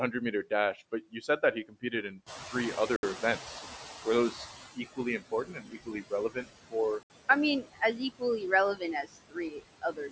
100 meter dash, but you said that he competed in three other events. Were those equally important and equally relevant for? I mean, as equally relevant as three other